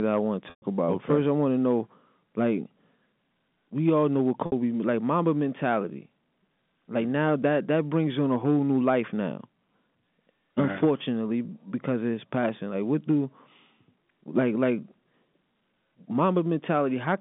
that I want to talk about. Okay. First, I want to know, like, we all know what Kobe like Mamba mentality. Like now that that brings on a whole new life now unfortunately, right. because of his passing. Like, what do, like, like, Mamba mentality? How